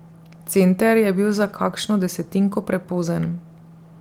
Center je bil za kakšno desetinko prepozen.